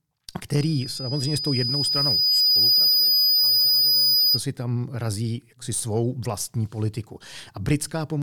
který samozřejmě s tou jednou stranou spolupracuje, ale zároveň jako si tam razí jak si svou vlastní politiku. A britská pomoc